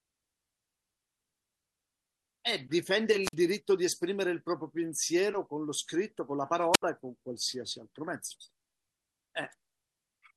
E difende il diritto di esprimere il proprio pensiero con lo scritto, con la parola e con qualsiasi altro mezzo. Eh,